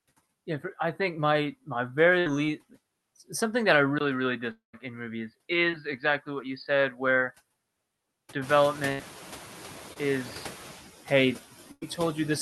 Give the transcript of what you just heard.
Yeah, for, I think my my very least something that I really really dislike in movies is exactly what you said, where development is, hey, we told you this